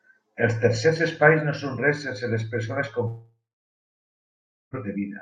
Els tercers espais no són res sense les persones de vida.